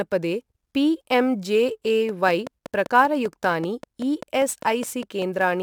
जनपदे पी.एम्.जे.ए.व्हाय्. प्रकारयुक्तानि ई.एस्.ऐ.सी.केन्द्राणि